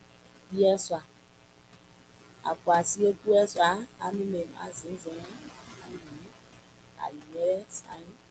ɓieɛ̀ sùà. À kɔ̀à sie kuuɛ̀ sùȧ, aŋ ɓèmè aŋ zɛinzɛiŋ aiŋ hiàŋ àŋ nyɛlɛ saaìŋ,